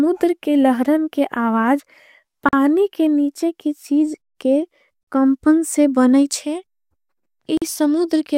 समुद्र के लहरण के आवाज पानी के। नीचे की चीज के कंपन से बनाईछे इस समुद्र के